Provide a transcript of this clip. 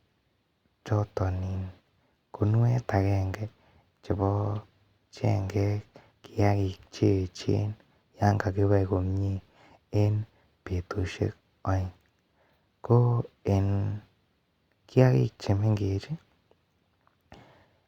choton iin kumuet akenge chebo chengek kiag'ik che echen yanga kibai komie en betusiek aeng ,ko en kiag'ik chemeng'ech ii